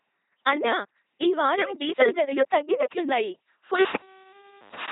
అన్నా, ఈ వారం డీజిల్ ధరలు తగ్గినట్లున్నాయి. ఫుల్